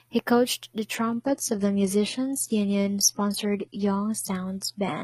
he coached the trumpets of the Musicians Union sponsored Young Sounds band.